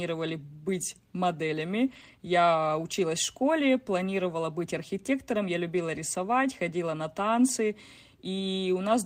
планировали быть моделями. Я училась в школе, планировала быть архитектором, я любила рисовать, ходила на танцы. И у нас